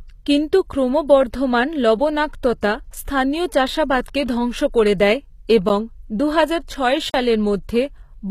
কিন্তু, ক্রমবর্ধমান লবণাক্ততা স্থানীয় চাষাবাদকে ধ্বংস করে দেয় এবং দুহাজার ছয় সালের মধ্যে